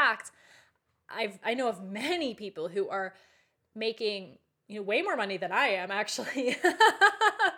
fact, I've I know of many people who are making you know way more money than I am actually